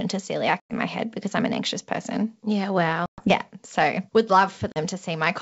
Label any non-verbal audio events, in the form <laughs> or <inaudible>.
to celiacs my head because I'm an anxious person. Yeah, wow. Yeah. So would love for them to see my <laughs>